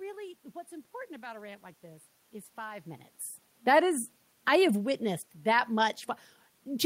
really, what's important about a rant like this is five minutes. That is, I have witnessed that much. To